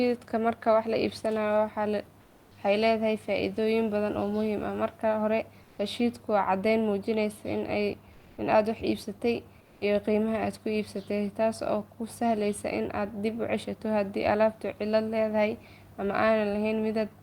rasiidhaha marka wax la iibsanayo waxa ay leedahay faa’iidooyin badan oo muhiim ah. Marka hore rasiidhku waa caddeyn muujinaysa in aad wax iibsatey iyo qiimaha aad ku iibsatay, taas oo kuu sahlaysa in aad dib u ceshato haddii alaabtu cilad leedahay ama aanay ahayn